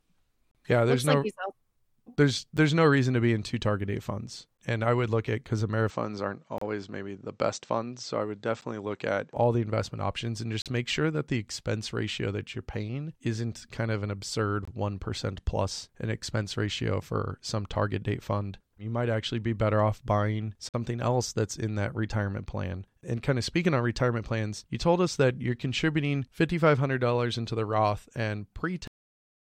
Yeah, there's looks no. Like there's there's no reason to be in two target date funds. And I would look at because American Funds aren't always maybe the best funds. So I would definitely look at all the investment options and just make sure that the expense ratio that you're paying isn't kind of an absurd 1% plus an expense ratio for some target date fund. You might actually be better off buying something else that's in that retirement plan and kind of speaking on retirement plans, you told us that you're contributing $5,500 into the Roth and pre tax